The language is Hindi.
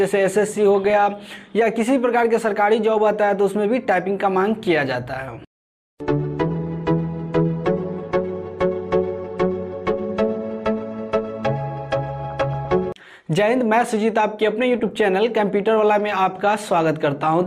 जैसे एसएससी हो गया या किसी प्रकार के सरकारी जॉब आता है तो उसमें भी टाइपिंग का मांग किया जाता है जय हिंद मैं सुजीत आपके अपने YouTube चैनल कंप्यूटर वाला में आपका स्वागत करता हूं